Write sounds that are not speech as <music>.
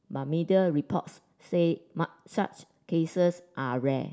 but media reports say <unintelligible> such cases are rare